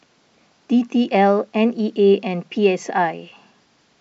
D T L N E A and P S I